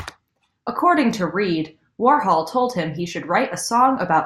According to Reed, Warhol told him he should write a song about